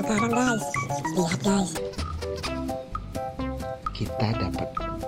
karang guys lihat guys kita dapat